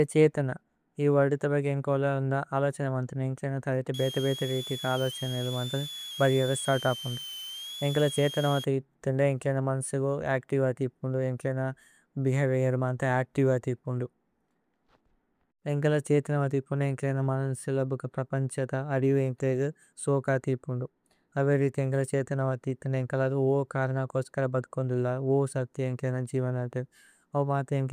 ഛേതന ഇ വര്ദിതബേഗ് ഏന്കോല അന്ദ। അലഛനമന്തന് ഏന്കിലേന ഥലേതേ ബേതേ। ബേതേ രീതിഥ അലഛനമന്തന് ഭജിയരേ। സ്തര്തപുന്ദു ഏന്കില ഛേതനമന്തി ഇഥിന്ദേ। ഏന്കിലേന മന്സേഗു അച്തിവേ അതിപുന്ദു ഏന്കിലേന। ബേഹവിഓര് മന്തി അച്തിവേ അതിപുന്ദു ഏന്കില। ഛേതനമന്തി ഇപുന്ദു ഏന്കിലേന മനന്സി। ലബ്ബുക പ്രപന്ഛാത അരിവു ഏന്കിലേഗു സോക। അതിപുന്ദു അവേ രീഥി ഏന്കില ഛേതനമന്തി। ഇഥിന്ദേ ഏന്കില കരന കോസ്കര ബദുകുന്ദു। ഇല്ല സഥി ഏന്കിലേന ജീമനതു